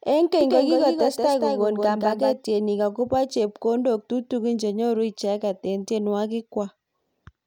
eng keny kokitostai kokon kambaket tienik akobo chepkondok tutikin chenyoru icheket eng tienwokik kwaak.